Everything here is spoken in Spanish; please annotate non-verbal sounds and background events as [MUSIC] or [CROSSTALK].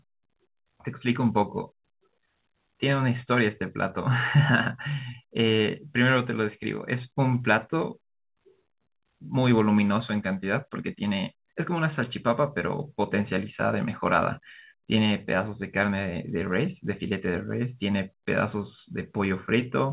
Te explico un poco. Tiene una historia este plato. [LAUGHS] Eh, primero te lo describo. Es un plato muy voluminoso en cantidad porque tiene, es como una salchipapa, pero potencializada y mejorada. Tiene pedazos de carne de, de res, de filete de res, tiene pedazos de pollo frito,